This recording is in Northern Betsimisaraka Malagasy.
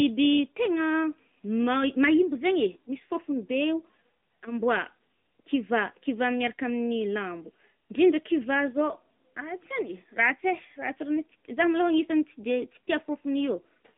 tegna mai-maîmbo zaigny eh, misy fofony beo amboa, kivà-kivà miaraka amin’ny lambo. Ndrindra kivà zao àtsiàny eh ratsy e, ratsy rahany-tsy tia, zah amlô anisan’ny tsy de- tsy tià fôfon’io.